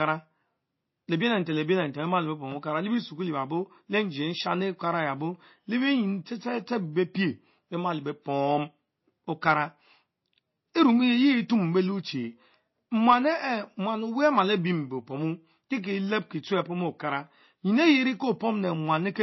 Okara le-biele-nten le-biele-nten beh malo beh Pom Okama lebasukuel ebiato. leh-njie eshani eyabo te Lebienyin tsetse tseh abie ben pieh beh malo beh Pom Okara, Erumu yiye etumu belu chi muan ehh ehh, muam Dich amalo ah biem mbe opomu, Kekre elet-kie tone ah pomo okara, mi ayie vie ko pom leh muam